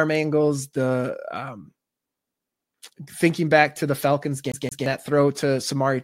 angles, the um, thinking back to the Falcons game, that throw to Samori